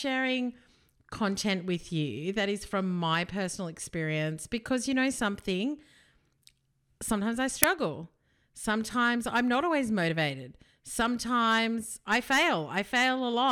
sharing content with you that is from my personal experience because you know something, sometimes I struggle. Sometimes I'm not always motivated. Sometimes I fail. I fail a lot.